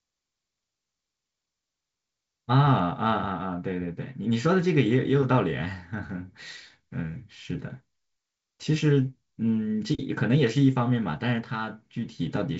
啊啊啊啊，对对对，你你说的这个也也有道理，呵呵嗯，是的，其实嗯，这可能也是一方面吧，但是他具体到底